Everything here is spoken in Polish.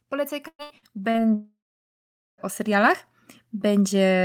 polecajkami. Będzie o serialach, będzie